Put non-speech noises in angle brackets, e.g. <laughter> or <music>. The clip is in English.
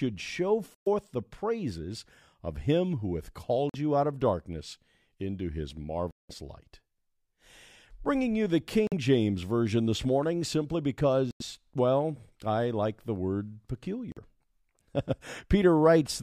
should show forth the praises of him who hath called you out of darkness into his marvelous light. Bringing you the King James Version this morning simply because, well, I like the word peculiar. <laughs> Peter writes